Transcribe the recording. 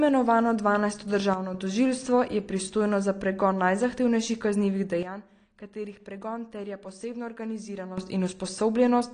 imenovano dvanajsto državno tožilstvo je pristojno za pregon najzahtevnejših kaznivih dejanj, katerih pregon terja posebno organiziranost in usposobljenost